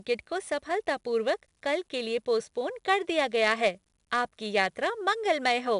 Ticket को सफलतापूर्वक कल के लिए पोस्पोन कर दिया गया है। आपकी यात्रा मंगलमय हो!